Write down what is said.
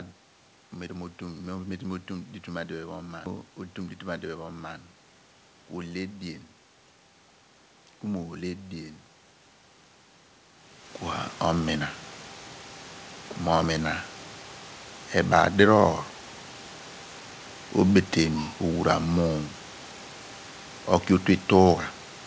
mem di mo dum sidum mo oman ku ohle edien ku mo ohle edien ku omina mo mina ku me baal diroor obetenu owura muum oki otu ituugha